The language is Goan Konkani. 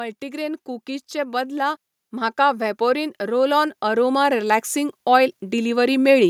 मल्टीग्रेन कुकीज चे बदला, म्हाका Vaporin roll on aroma relaxing oil delivery मेळ्ळी.